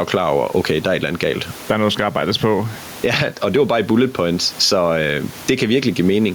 jo klar over, okay, der er et eller andet galt. Der er noget, der skal arbejdes på. Ja, og det var bare i bullet points, så øh, det kan virkelig give mening.